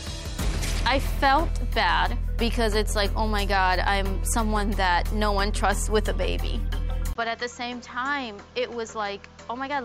I felt bad because it's like, oh my God, I'm someone that no one trusts with a baby. But at the same time, it was like, oh my God,